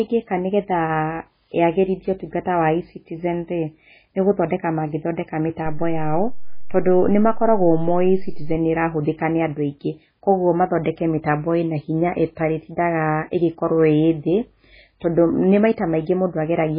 ĩngĩka nĩgetha yagĩrithie ũtungata wa eCitizen rĩ, nĩ gũthondeka mangĩthondeka mĩtambo yao, tondũ nĩ makoragwo moĩ eCitizen nĩ ĩrahũthĩka nĩ andũ aingĩ. Kwoguo mathondeke mĩtambo ĩna hinya ĩtarĩtindaga ĩgĩkorwo ĩ thĩ. Tondũ, nĩ maita maingĩ mũndũ ageragia